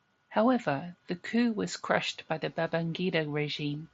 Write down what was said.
However, the coup was crushed by the Babangida regime